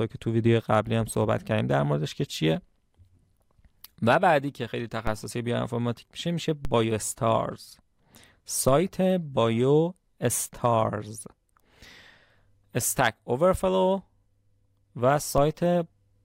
که تو ویدیو قبلی هم صحبت کردیم در موردش که چیه و بعدی که خیلی تخصصی بیا انفرماتیک میشه میشه بایو استارز سایت بایو استارز استک اوورفلو و سایت